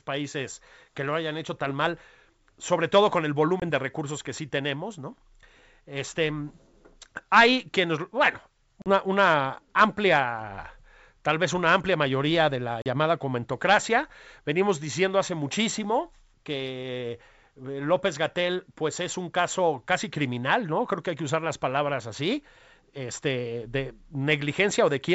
países que lo hayan hecho tan mal, sobre todo con el volumen de recursos que sí tenemos, ¿no? Este, hay quienes, bueno, una amplia tal vez una amplia mayoría de la llamada comentocracia. Venimos diciendo hace muchísimo que eh, López Gatel, pues es un caso casi criminal, ¿no? Creo que hay que usar las palabras así, este, de negligencia o de quién